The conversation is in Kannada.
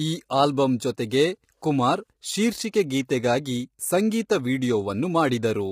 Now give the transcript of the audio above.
ಈ ಆಲ್ಬಮ್ ಜೊತೆಗೆ, ಕುಮಾರ್ ಶೀರ್ಷಿಕೆ ಗೀತೆಗಾಗಿ ಸಂಗೀತ ವೀಡಿಯೊವನ್ನು ಮಾಡಿದರು.